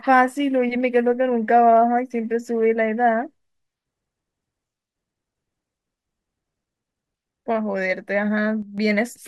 fácil, óyeme, que es lo que nunca baja y siempre sube la edad. Pues joderte, ajá, vienes